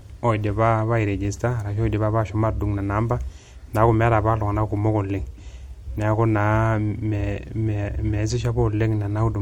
oidipa apa airegista arashu oidipa ashom aatudung' nena amba, neeku meeta apa iltung'anak kumok oleng'. Neeku naa mee measisho apa oleng' nena huduma